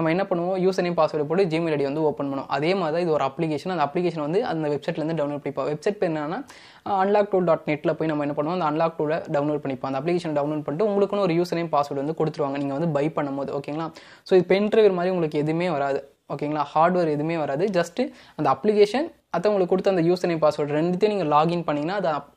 நம்ம என்ன பண்ணுவோம் யூசர் நேம் பாஸ்வேர்டு போட்டு ஜிமெயில் ஐடி வந்து ஓப்பன் பண்ணுவோம் அதே மாதிரி தான் இது ஒரு அப்ளிகேஷன் அந்த அப்ளிகேஷன் வந்து அந்த வெப்சைட்லேருந்து டவுன்லோட் பண்ணிப்போம் வெப்சைட் பேர் என்னன்னா அன்லாக் டூ டாட் நெட்டில் போய் நம்ம என்ன பண்ணுவோம் அந்த அன்லாக் டூவில் டவுன்லோட் பண்ணிப்போம் அந்த அப்ளிகேஷன் டவுன்லோட் பண்ணிட்டு உங்களுக்குன்னு ஒரு யூசர் நேம் பாஸ்வேர்டு வந்து கொடுத்துருவாங்க நீங்கள் வந்து பை பண்ணும்போது ஓகேங்களா ஸோ இது பென்ட்ரைவர் மாதிரி உங்களுக்கு எதுவுமே வராது ஓகேங்களா ஹார்ட்வேர் எதுவுமே வராது ஜஸ்ட்டு அந்த அப்ளிகேஷன் அதை உங்களுக்கு கொடுத்த அந்த யூஸ் நேம் பாஸ்வேர்டு ரெண்டுத்தையும் நீங்கள் லாகின் பண்ணிங்கன்னா அது